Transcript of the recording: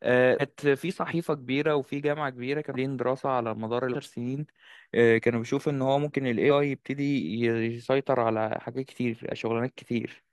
آه، كانت في صحيفة كبيرة وفي جامعة كبيرة كانوا عاملين دراسة على مدار العشر سنين آه، كانوا بيشوفوا إن هو ممكن ال AI يبتدي ي- يسيطر على حاجات كتير شغلانات كتير